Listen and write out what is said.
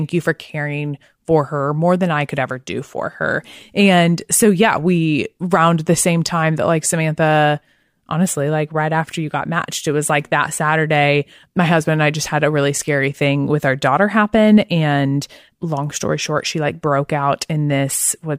you for caring for her more than I could ever do for her. And so yeah, we round the same time that like Samantha honestly, like right after you got matched, it was like that Saturday, my husband and I just had a really scary thing with our daughter happen. And long story short, she like broke out in this what's